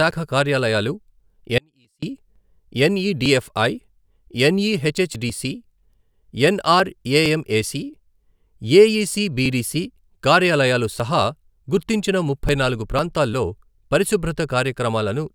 శాఖ కార్యాలయాలు, NEDFI, NEHHDC, NRAMAC, AECBDC కార్యాలయాలు సహా గుర్తించిన ముప్పై నాలుగు ప్రాంతాల్లో పరిశుభ్రత కార్యక్రమాలను